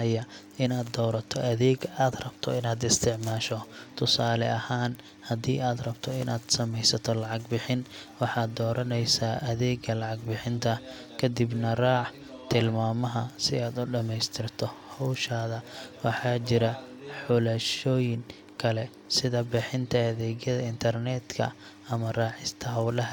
inaad doorato adeegga aad rabto inaad isticmaasho. Tusaale ahaan, haddii aad rabto inaad sameysato lacag-bixin, waxaad dooraneysaa adeegga lacag bixinta, kadibna raac tilmaamaha si aad u dhammaystirto hawshaada. Waxaa jira xulashooyin kale sida bixinta adeegyada internetka, ama raacista hawlaha